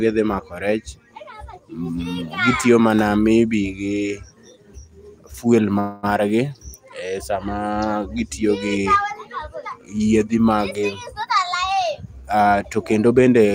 gidhi mako rech, gitiyo mana maybe gi fuel margi e sama gitiyo gi yiedhi mag gi, aah to kendo bende